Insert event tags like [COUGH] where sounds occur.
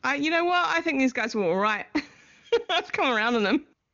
you know what? I think these guys were all right. [LAUGHS] I've come around on them.